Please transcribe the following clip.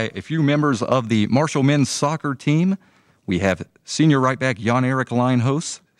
a few members of the Marshall men's soccer team. We have senior right back Jan Eric Leinhos,